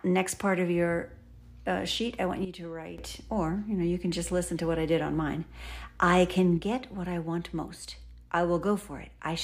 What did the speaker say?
next part of your uh, sheet, I want you to write, or you know, you can just listen to what I did on mine. I can get what I want most. I will go for it. I